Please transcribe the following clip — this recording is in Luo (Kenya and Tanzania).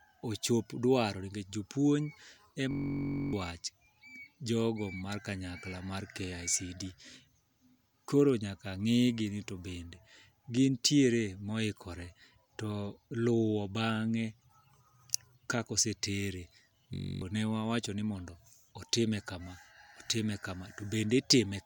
ochop dwaro? Nikech jopuony ema dwach jogo mar kanyakla mar KICD, koro nyaka ng'igi ni to bende gintiere moikore? To luwo bang'e kakose tere, to ne wawacho ni mondo otime ka ma otime ka ma, to bende itime